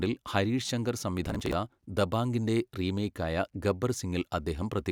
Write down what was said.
ഹരീഷ് ശങ്കർ സംവിധാനം ചെയ്ത ദബാംഗിന്റെ റീമേക്കായ ഗബ്ബർ സിങ്ങിൽ അദ്ദേഹം